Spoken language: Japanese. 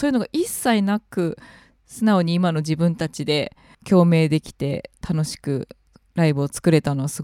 そういうのが一切なく素直に今の自分たちで共鳴できて楽しくライブを作れたのはす